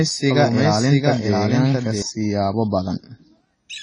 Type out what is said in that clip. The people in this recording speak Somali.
Kalluumeysiga Ilaalinta Deegaanka siyaabo badan.